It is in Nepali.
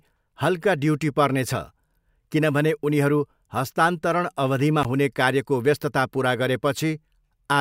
हल्का ड्युटी पर्नेछ, किनभने उनीहरू हस्तान्तरण अवधिमा हुने कार्यको व्यस्तता पुरा गरेपछि